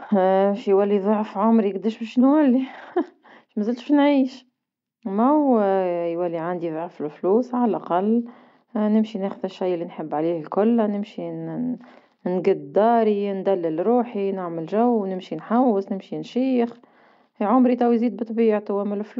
في يولي ضعف عمري قداش باش نولي مازلتش باش نعيش، ما هو يولي عندي ضعف الفلوس على الأقل نمشي ناخد شي اللي نحب عليه الكل، نمشي نن- نقد داري ندلل روح نعمل جو ونمشي نحوس ونمشي نشيخ، في عمري توا يزيد بطبيعتو بيا أما